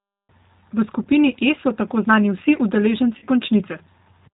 V skupini E so tako znani vsi udeleženci končnice.